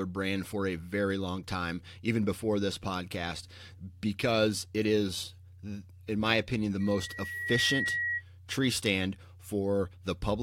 brand for a very long time, even before this podcast, because it is, in my opinion, the most efficient tree stand for the public